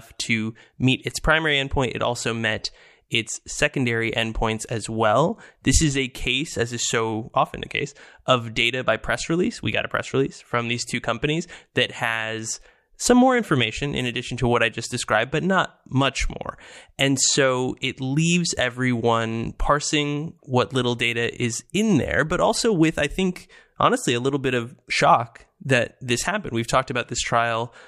to meet its primary endpoint. It also met its secondary endpoints as well. This is a case, as is so often the case, of data by press release. We got a press release from these two companies that has some more information in addition to what I just described, but not much more. And so it leaves everyone parsing what little data is in there, but also with, I think, honestly a little bit of shock that this happened. We've talked about this trial